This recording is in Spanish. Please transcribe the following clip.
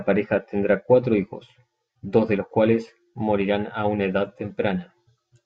pareja tendrá cuatro hijos, dos de los cuales morirán a una edad temprana.